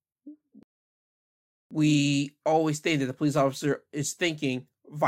we always think that the police officer is thinking